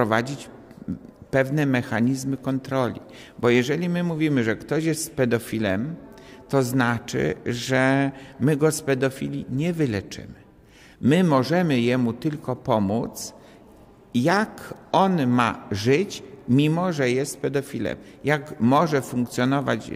wprowadzić pewne mechanizmy kontroli. Bo jeżeli my mówimy, że ktoś jest pedofilem, to znaczy, że my go z pedofili nie wyleczymy. My możemy jemu tylko pomóc, jak on ma żyć, mimo że jest pedofilem. Jak może funkcjonować